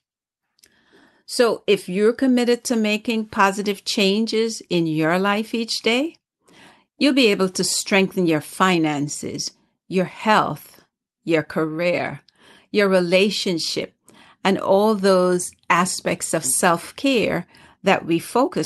So, if you're committed to making positive changes in your life each day, you'll be able to strengthen your finances, your health, your career, your relationship, and all those aspects of self care that we focus